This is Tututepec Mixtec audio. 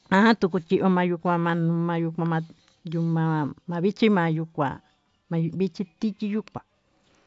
Ha'a tuku chió mayukuan ma'a mayukuan ma'a mavichpi mayuu kuan, ma'a vichí tichí mayukuán